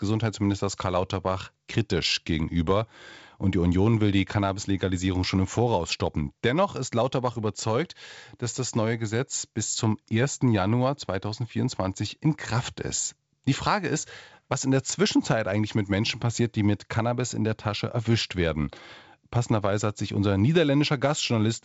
Bundesgesundheitsministers Karl Lauterbach kritisch gegenüber. Und die Union will die Cannabis-Legalisierung schon im Voraus stoppen. Dennoch ist Lauterbach überzeugt, dass das neue Gesetz bis zum 1. Januar 2024 in Kraft ist. Die Frage ist, was in der Zwischenzeit eigentlich mit Menschen passiert, die mit Cannabis in der Tasche erwischt werden. Passenderweise hat sich unser niederländischer Gastjournalist